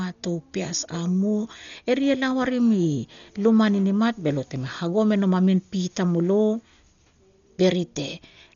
ma tou pias amua, eri e la ua rim i luma ni nimat, be lo te hagom e nom a min pi tamulo, be ri te